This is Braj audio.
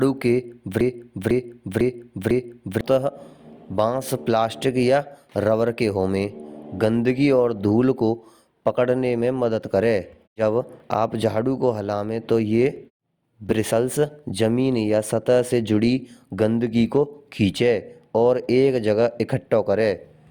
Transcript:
के बांस, प्लास्टिक या रबर के होवे। और धूल को पकड़ने में मदद करें। जब आप झाड़ू को हालावे तो यह ब्रुसेल्स जमीन या सतह से जूड़ी गंदगी को खींचे। और एक जगह एकट्ठों करें।